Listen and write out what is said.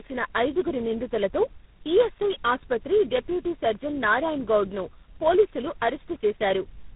వేసిన ఐదుగురు నిందితులతో, ఇ.ఎస్.ఐ ఆసుపత్రి డెప్యూటీ సర్జన్ నారాయణ్ గౌడ్ ను, పోలీసులు అరెస్ట్ చేశారు.